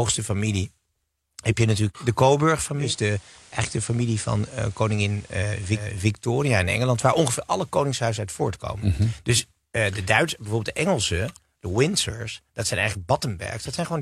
hoogste familie heb je natuurlijk de Coburg-familie. Dus de, echte familie van eh, koningin eh, Victoria in Engeland. Waar ongeveer alle koningshuizen uit voortkomen. Mhm. Dus de Duitsers, bijvoorbeeld de Engelsen de Windsors, dat zijn eigenlijk Battenbergs, dat zijn gewoon